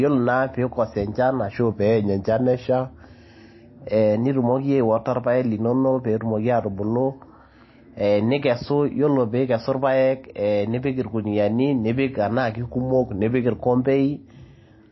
yiolo naa pii kosa enchan ashu peeny enchan esha ee nitumoki ae water irpayek linono peetumoki atubulu ee nikesu yiolo piikesu irpayek ee nipiki irkuniani nipik anaa kikumok nipik irkombei